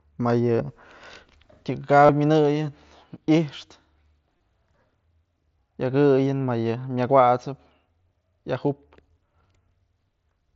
mayë tyëkaw mynëyën, i'ixtë, akëyën mayë myak awat'sëp, yajup.